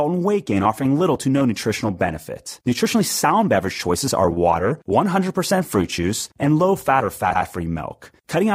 in weight gain, offering little to no nutritional benefit. Nutritionally sound beverage choices are water, 100% fruit juice, and low fat or fat free milk. Cutting